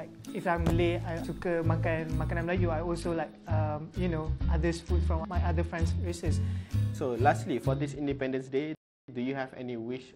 if I'm Malay, I suka makan makanan Melayu. I also like, um, you know, other foods from my other friends' races. So lastly, for this Independence Day, do you have any wish